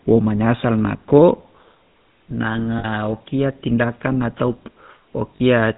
wo manyasal nako nanga o kia tindakan atau o kia